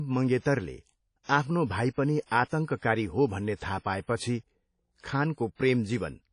मङ्गेतरले आफ्नो भाइ पनि आतङ्ककारी हो भन्ने थाहा पाएपछि खानको प्रेम जीवन